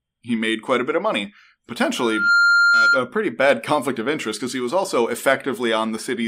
he made quite a bit of money. Potentially a pretty bad conflict of interest because he was also effectively on the city's